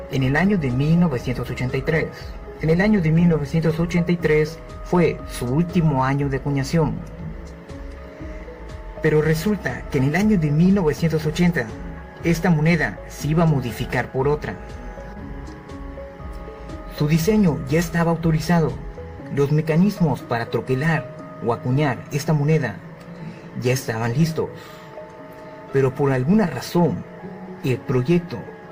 en el año de 1983. En el año de 1983 fue su último año de acuñación. Pero resulta que en el año de 1980 esta moneda se iba a modificar por otra. Su diseño ya estaba autorizado. Los mecanismos para troquelar o acuñar esta moneda ya estaban listos. Pero por alguna razón, el proyecto